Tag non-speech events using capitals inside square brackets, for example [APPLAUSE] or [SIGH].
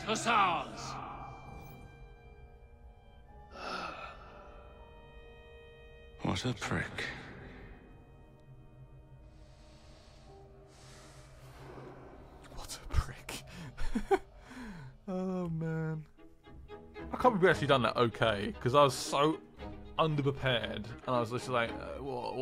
Hussars! What a prick. prick. [LAUGHS] oh, man. I can't believe we actually done that okay, because I was so underprepared, and I was just like, uh, what,